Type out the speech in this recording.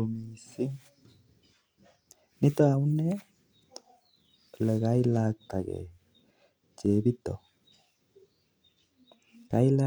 mising, nitok amunee chebi tok,